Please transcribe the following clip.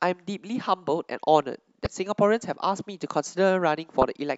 I'm deeply humbled and honoured that Singaporeans have asked me to consider running for the